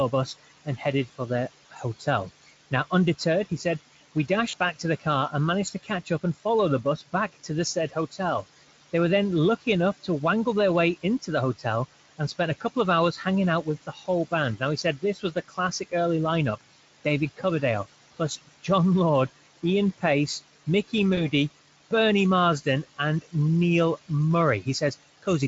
bus and headed for their hotel. Now, undeterred, he said, we dashed back to the car and managed to catch up and follow the bus back to the said hotel. They were then lucky enough to wangle their way into the hotel and spent a couple of hours hanging out with the whole band. Now, he said this was the classic early lineup David Coverdale, plus Jon Lord, Ian Paice, Micky Moody, Bernie Marsden and Neil Murray. He says Cozy